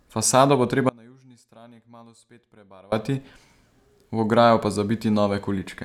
Fasado bo treba prebarvati, v ograjo pa zabiti nove količke.